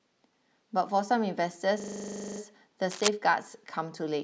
but for some investors the safeguards come too late